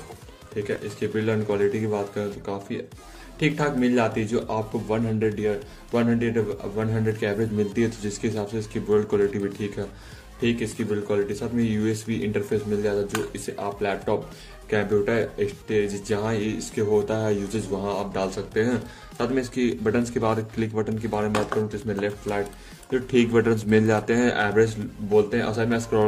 ठीक है इसकी बिल्ड एंड क्वालिटी की बात करें तो काफ़ी ठीक ठाक मिल जाती है जो आपको 100 हंड्रेड हंड्रेड वन हंड्रेड की एवरेज मिलती है तो जिसके हिसाब से इसकी बिल्ड क्वालिटी भी ठीक है ठीक इसकी बिल्ड क्वालिटी साथ में यूएसबी इंटरफेस मिल जाता है जो इसे आप लैपटॉप कंप्यूटर स्टेज जहाँ इसके होता है यूजेज वहाँ आप डाल सकते हैं साथ में इसकी बटन के बारे क्लिक बटन के बारे में बात करूँ तो इसमें लेफ्ट राइट जो ठीक बटन मिल जाते हैं एवरेज बोलते हैं और में स्क्रॉलर